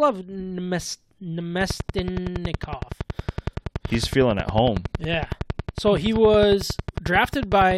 Nemest- He's feeling at home. Yeah. So he was drafted by